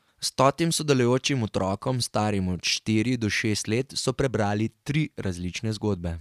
Stotim sodelujočim otrokom, starim od štiri do šest let so prebrali tri različne zgodbe.